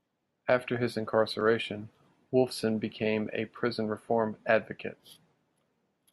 After his incarceration, Wolfson became a prison-reform advocate.